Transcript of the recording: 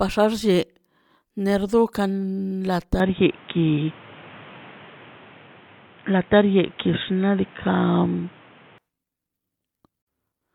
asar rlle nerdo kan latari ke ki la tariekix ladika